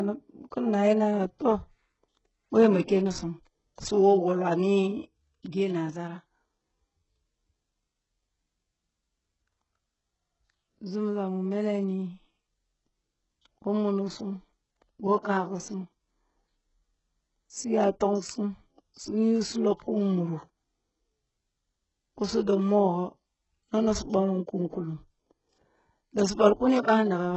kin ne yam nana toh bot yamba kenisum ku su wolwoloh a migeh nazara, nzumza meleni who munisum, who kagisum su kusu dob mogho nana sub al kun kulluna da sub al kune ba ndaga